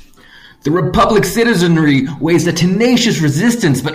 The Republic's citizenry waged a tenacious resistance, but